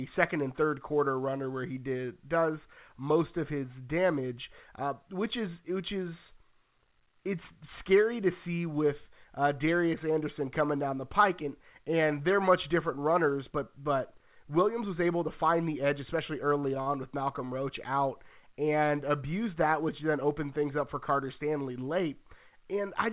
second and third quarter runner where he did does most of his damage, uh, which is which is it's scary to see with uh, Darius Anderson coming down the pike, and and they're much different runners, but but Williams was able to find the edge, especially early on with Malcolm Roach out, and abuse that, which then opened things up for Carter Stanley late. And I